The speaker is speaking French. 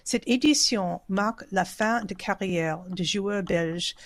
Cette édition marque la fin de carrière du joueur belge